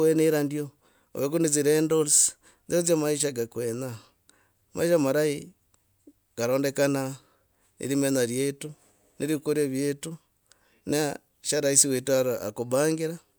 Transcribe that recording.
vwenera ndio. Vaveko ne dzi rentols nzio dza maisha ka kwenyaa maisha marahi karondekana ne limenya iyetu ne likuula iyetu na sha rais wetu ara akubangira